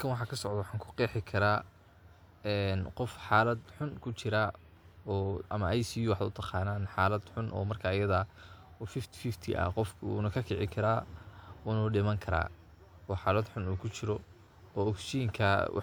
waxa kasocdo waxan kuqexi kara, en qoof xalad xun kujira oo ama ICU waxad utaqantan xalad xun, oo marka ayada oo kontonki boo konton ah. oo qofka una kakici kara una udimani kara ,oo xalad xun kujiro oo ogzijinka